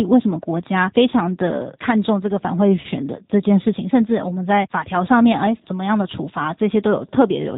为什么国家非常的看重这个反贿选的这件事情？甚至我们在法条上面，哎，怎么样的处罚这些都有特别有